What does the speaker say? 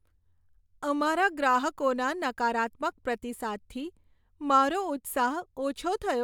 અમારા ગ્રાહકોના નકારાત્મક પ્રતિસાદથી મારો ઉત્સાહ ઓછો થયો